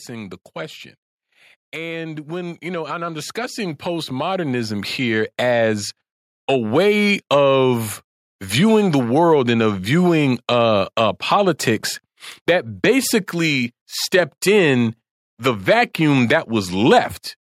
the question. And when you know, and I'm discussing postmodernism here as a way of viewing the world and of viewing uh, uh, politics that basically stepped in the vacuum that was left